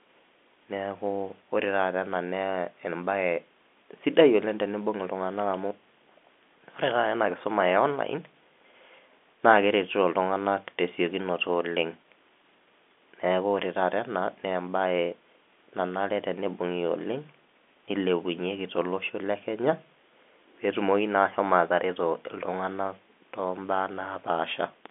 neeku ore taata ena naa embae sidai oleng tenibung iltunganak amu kifaa amu ore taata ena kisuma enoline naa keretito iltunganak tesiokinoto oleng , neeku ore taata ena naa embae nanare tenibungi oleng , nilepunyieki tolosho lekenya petumoki naa ashomo atareto iltunganak tom`baa naapasha.